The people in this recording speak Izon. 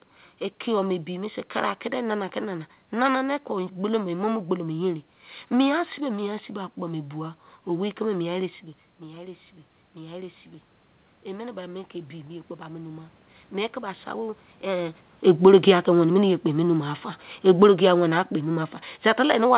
yei bo bi sei kereke nana ke nana nana ke gbolo mo yenin, mie sibe mie si be akpo ebugha me ere siba-me ere sibe mene me ke ebi enenne ba numha me ke ashawo ogborodia he wene mene ena nna fa, ogboro tia wene eba nunna fa.